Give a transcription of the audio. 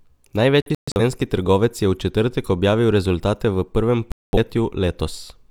Največji slovenski trgovec je v četrtek objavil rezultate v prvem polletju letos.